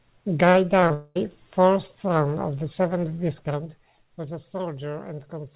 Guy Dawnay, fourth son of the seventh Viscount, was a soldier and